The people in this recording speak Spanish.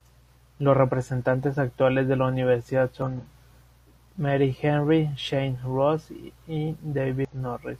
Los representantes actuales de la Universidad son Mary Henry, Shane Ross y David Norris.